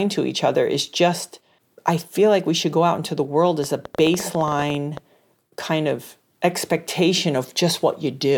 to each other is just, I feel like we should go out into the world as a baseline kind of expectation of just what you do.